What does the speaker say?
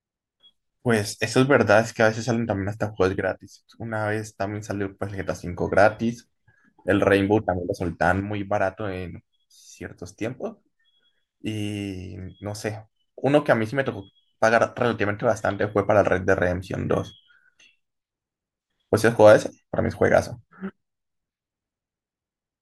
Pues eso es verdad, es que a veces salen también hasta juegos gratis. Una vez también salió pues el GTA cinco gratis. El Rainbow también lo soltaban muy barato en ciertos tiempos. Y no sé, uno que a mí sí me tocó pagar relativamente bastante fue para el Red de Redemption dos Pues si has jugado ese, para mí es juegazo.